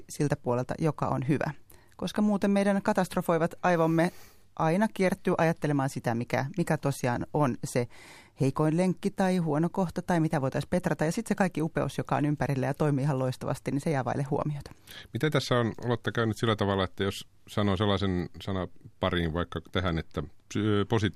siltä puolelta, joka on hyvä. Koska muuten meidän katastrofoivat aivomme aina kiertyy ajattelemaan sitä, mikä, mikä tosiaan on se heikoin lenkki tai huono kohta tai mitä voitaisiin petrata. Ja sitten se kaikki upeus, joka on ympärillä ja toimii ihan loistavasti, niin se jää vaille huomiota. Miten tässä on, olette käynyt sillä tavalla, että jos sanoo sellaisen sana pariin vaikka tähän, että